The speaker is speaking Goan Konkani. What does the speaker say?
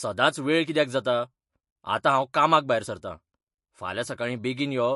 सदांच वेळ कित्याक जाता ? आतां हांव कामाक भायर सरता! फाल्यां सकाळीं बेगीन यो